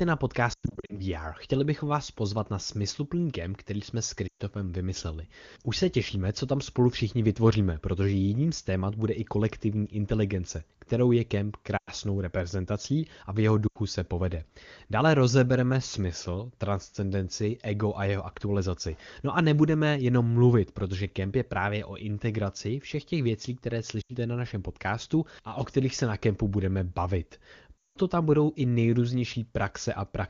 na podcastu Brain VR. Chtěli bychom vás pozvat na smysluplný game, který jsme s Krištofem vymysleli. Už se těšíme, co tam spolu všichni vytvoříme, protože jedním z témat bude i kolektivní inteligence, kterou je kemp krásnou reprezentací a v jeho duchu se povede. Dále rozebereme smysl, transcendenci, ego a jeho aktualizaci. No a nebudeme jenom mluvit, protože kemp je právě o integraci všech těch věcí, které slyšíte na našem podcastu a o kterých se na kempu budeme bavit. Proto tam budou i nejrůznější praxe a